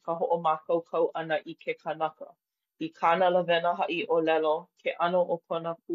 ka hoʻomākaukau ʻana i ke kanaka. I kāna lawena haʻiʻōlelo. Ke ʻano o kona